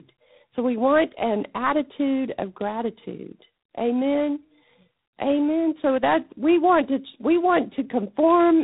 So we want an attitude of gratitude. Amen. Amen. So that we want to we want to conform,